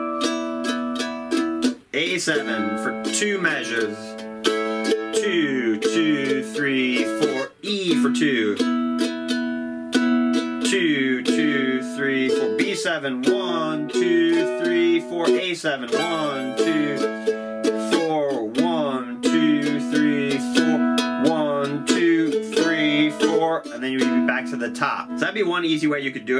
A7 for two measures. Two, two, three, four, E for two. Two, two, three, four, B7, one, two, three, four, A7, one, two, four, one, two, three, four, one, two, three, four, and then you'd be back to the top. So that'd be one easy way you could do